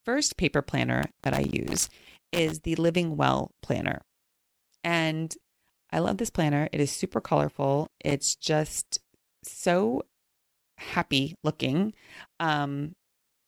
first paper planner that I use is the Living Well planner. And I love this planner. It is super colorful. It's just so happy looking. Um,